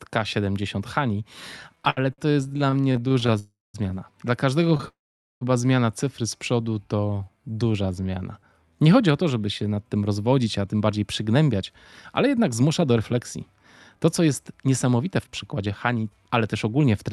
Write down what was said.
K70 Hani, ale to jest dla mnie duża zmiana. Dla każdego chyba zmiana cyfry z przodu to duża zmiana. Nie chodzi o to, żeby się nad tym rozwodzić, a tym bardziej przygnębiać, ale jednak zmusza do refleksji. To, co jest niesamowite w przykładzie Hani, ale też ogólnie w